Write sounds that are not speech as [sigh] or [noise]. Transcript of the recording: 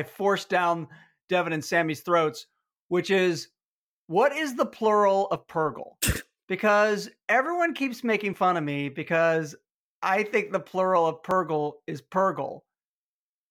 forced down Devan and Sammy's throats, which is what is the plural of purrgil? [laughs] Because everyone keeps making fun of me because I think the plural of purrgil is purrgil